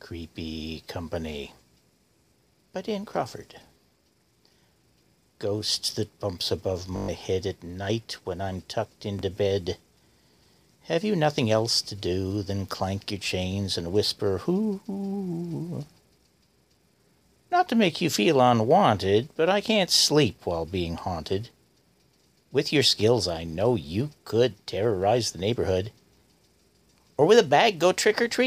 Creepy Company But Dan Crawford. Ghost that bumps above my head at night when I'm tucked into bed. Have you nothing else to do than clank your chains and whisper, hoo hoo? Not to make you feel unwanted, but I can't sleep while being haunted. With your skills, I know you could terrorize the neighborhood. Or with a bag, go trick or